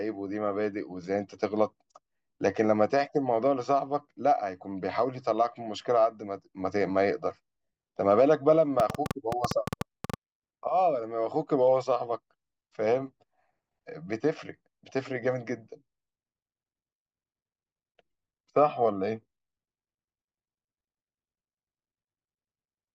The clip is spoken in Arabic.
عيب ودي مبادئ وازاي انت تغلط لكن لما تحكي الموضوع لصاحبك لا هيكون بيحاول يطلعك من المشكلة قد ما ما, ت- ما يقدر فما بالك بقى لما اخوك يبقى هو صاحبك اه لما يبقى اخوك يبقى هو صاحبك فاهم بتفرق بتفرق جامد جدا صح ولا ايه